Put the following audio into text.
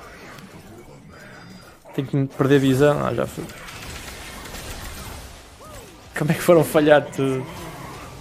Tenho que perder visão. Ah, já fui. Como é que foram falhar tudo?